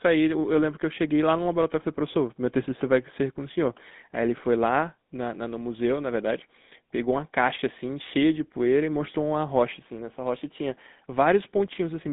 Aí eu, eu lembro que eu cheguei lá no laboratório e falei, professor, meu TCC vai ser com o senhor. Aí ele foi lá na, na- no museu, na verdade, pegou uma caixa assim, cheia de poeira e mostrou uma rocha assim. Nessa rocha tinha vários pontinhos assim,